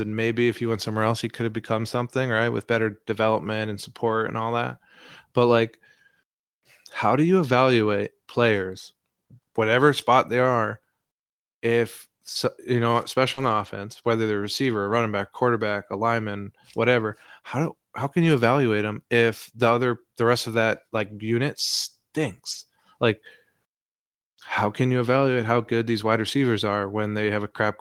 and maybe if he went somewhere else, he could have become something, right, with better development and support and all that. But like, how do you evaluate players, whatever spot they are, if so, you know, especially on the offense, whether they're receiver, running back, quarterback, a lineman, whatever. How do how can you evaluate them if the other the rest of that like unit stinks? Like how can you evaluate how good these wide receivers are when they have a crap